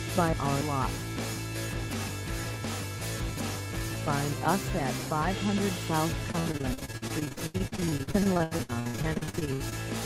by our lot. Find us at 500 South Cumberland Street, Suite B in Lebanon, Tennessee,